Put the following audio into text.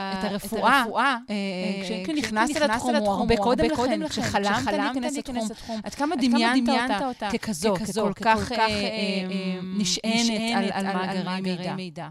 ה, את הרפואה אה, כשנכנסת לתחום, או הרבה קודם לכן, כשחלמת להיכנס לתחום, עד כמה דמיינת אותה ככזו, ככל כך אה, אה, נשענת על, על מאגרי מידע?